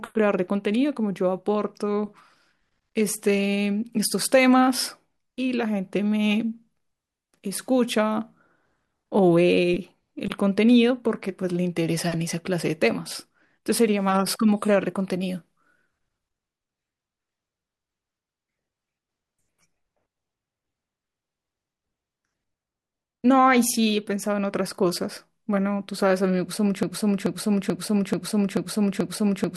crear de contenido, como yo aporto este, estos temas y la gente me escucha o ve el contenido porque pues le interesan esa clase de temas. Entonces sería más como crear de contenido. No, y sí, he pensado en otras cosas. Bueno, tú sabes, a mí me gusta mucho